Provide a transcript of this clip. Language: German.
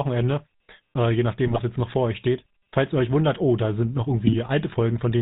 Wochenende. Äh, je nachdem, was jetzt noch vor euch steht. Falls ihr euch wundert, oh, da sind noch irgendwie alte Folgen, von denen